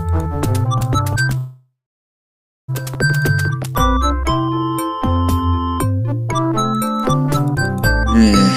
Yeah.